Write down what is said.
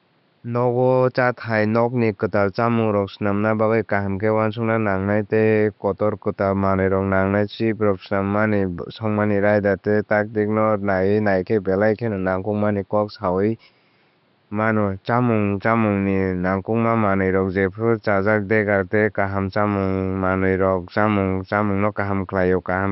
Nogo chathainoknikwtal chamungrok swnamna bagwi kaham khe uansukna nangnai tei kotorkwtal manwirok nangnai. Chip rok swnammani shongmani raida tei taktik no naiwi naikhe belai kheno nangkukmani kok saimanwi mano. Chámung chámungni nangkukma manwirok jephru chajak degar tei kaham chámung manwirok chámungno kaham khlaio. Kaham